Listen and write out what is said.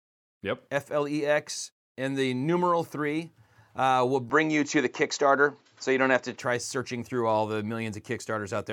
Yep. F L E X and the numeral three uh, will bring you to the Kickstarter. So you don't have to try searching through all the millions of Kickstarters out